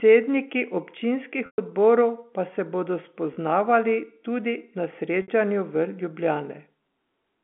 predsedniki občinskih odborov pa se bodo spoznavali tudi na srečanju v Ljubljani.